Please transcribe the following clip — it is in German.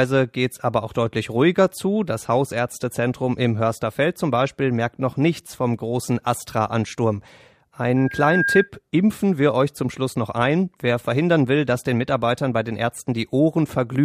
geht's aber auch deutlich ruhiger zu. Das Hausärztezentrum im Hörsterfeld zum Beispiel merkt noch nichts vom großen Astra-Ansturm. Einen kleinen Tipp impfen wir euch zum Schluss noch ein. Wer verhindern will, dass den Mitarbeitern bei den Ärzten die Ohren verglühen,